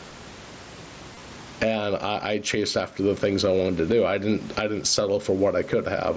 and I, I chased after the things I wanted to do. I didn't I didn't settle for what I could have.